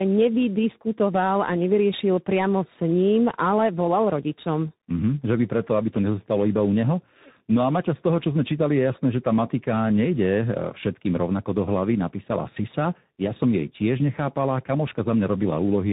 nevydiskutoval a nevyriešil priamo s ním, ale volal rodičom. Mm-hmm, že by preto, aby to nezostalo iba u neho. No a Maťa, z toho, čo sme čítali, je jasné, že tá matika nejde e, všetkým rovnako do hlavy, napísala Sisa. Ja som jej tiež nechápala, kamoška za mňa robila úlohy